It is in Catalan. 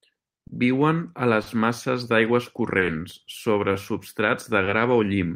Viuen a les masses d'aigües corrents sobre substrats de grava o llim.